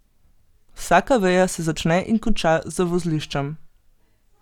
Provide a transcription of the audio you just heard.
Vsaka veja se začne in konča z vozliščem.